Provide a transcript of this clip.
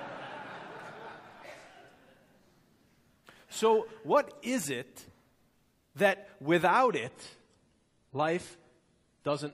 so, what is it that without it, life doesn't